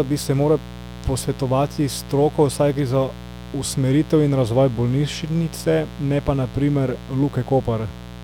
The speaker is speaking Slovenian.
bi se moral posvetovati s stroko, saj gre za usmeritev in razvoj bolnišnice, ne pa, na primer, Luke Koper.